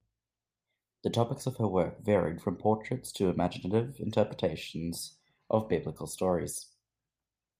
The topics of her work varied from portraits to imaginative interpretations of biblical stories.